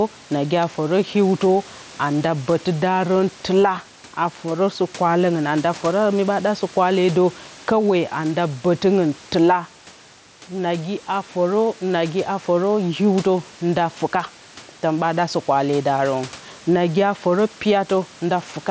nagi a fǝrǝ hiutǝ anda bǝtɨdarǝn tɨla ɗa a fǝrǝ sɨkwalǝngɨnmyeɓa ɗa sɨkwalrdǝ kǝwea anda bǝtɨngɨn tɨla nagi a fǝrǝ a fǝrǝ hiutǝnda fɨka tǝn ɓa ɗa sɨkwaledarǝn nagi a fǝrǝ piyatǝ tɨna fuka